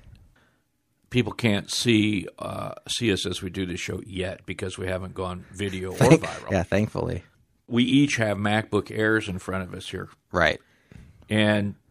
people can't see uh, see us as we do this show yet because we haven't gone video or viral. yeah, thankfully, we each have MacBook Airs in front of us here, right? And